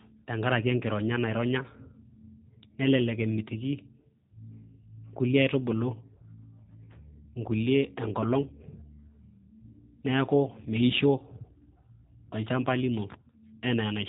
,tenkaraki enkironya naironya , nelelek emitiki kulie aitubulu nkulie enkolong , neaku miisho olchamba lino ena